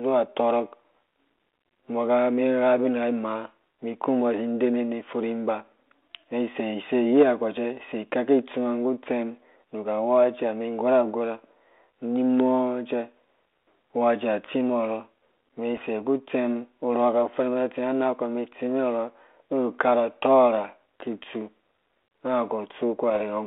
zuwa tɔrɔk mɛn ki gha bin gha mãã mĩ kũ mbɔ zĩ dene nĩ furhi ba mɛn sei isei yiha nuwɔ cɛ sei kɛki tsũwã nggu tsɛm nuku awɔkaciha mɛn gorha gorha nĩ mɔɔ cɛ awɔkaciha tsɨ mbɔ urhɔ mɛn sei nggu tsɛm urhɔ ka fɛrh za tsĩ na nangã kɔ mɛn tsĩ mɛɛ rhɔ kawu karha tɔrrha ki tsu anãngã na kɔ tsuku arhɛkɛ